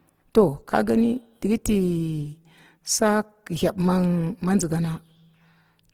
to madzaganin digitin